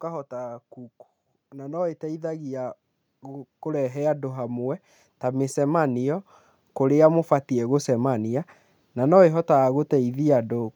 mũkahota, na no ĩteithagia kũrehe andũ hamwe ta mĩcemania kũrĩa mũbatiĩ gũcemania na no ĩhotaga gũteithia andũ